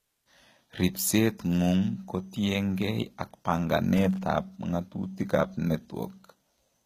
Ripseet ng'ung kotiengee ak panganeet ab ng'otutik ab network